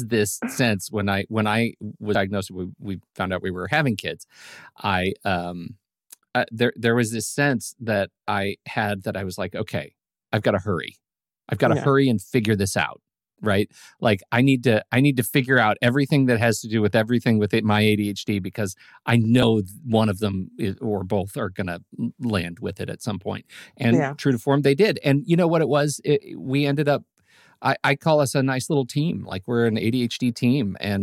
this sense when I when I was diagnosed, we, we found out we were having kids. I um, uh, there there was this sense that I had that I was like, okay, I've got to hurry. I've got to yeah. hurry and figure this out right like i need to i need to figure out everything that has to do with everything with it, my adhd because i know one of them is, or both are going to land with it at some point and yeah. true to form they did and you know what it was it, we ended up I, I call us a nice little team. Like we're an ADHD team and